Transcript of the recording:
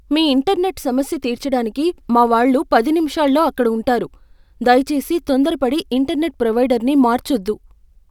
మీ internet సమస్య తీర్చడానికి మా వాళ్ళు పది నిమిషాల్లో అక్కడ ఉంటారు, దయచేసి తొందరపడి ఇంటర్నెట్ ప్రొవైడర్ని మార్చొద్దు.